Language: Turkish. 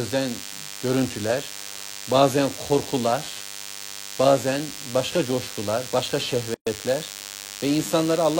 gözden görüntüler, bazen korkular, bazen başka coşkular, başka şehvetler ve insanları Allah